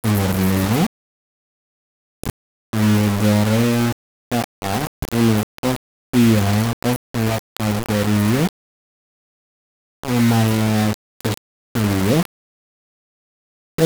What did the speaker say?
dumarnimadda, iyo dareenka ah in qofku yahay qof la qaddariyo ama la tixgeliyo.